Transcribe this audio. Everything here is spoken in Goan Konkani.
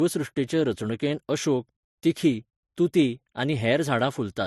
जिवसृश्टेचे रचणुकेंत अशोक, तिखी, तुती आनी हेर झाडां फुलतात.